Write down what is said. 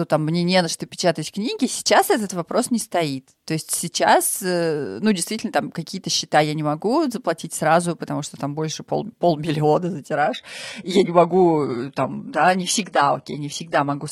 там мне не на что печатать книги, сейчас этот вопрос не стоит. То есть сейчас, э, ну, действительно, там какие-то счета я не могу заплатить сразу, потому что там больше пол, полмиллиона за тираж. я не могу, э, там, да, не всегда, окей, не всегда могу